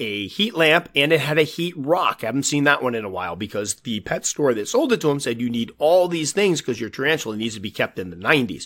a heat lamp and it had a heat rock. I haven't seen that one in a while because the pet store that sold it to him said you need all these things because your tarantula needs to be kept in the 90s.